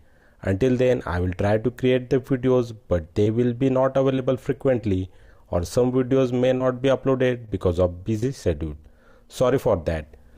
Until then I will try to create the videos but they will be not available frequently or some videos may not be uploaded because of busy schedule. Sorry for that.